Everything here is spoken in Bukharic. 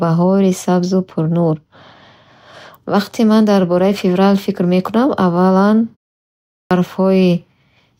баҳори сабзу пурнур. Вақте ман дар бораи феврал фикр мекунам, аввалан барфҳои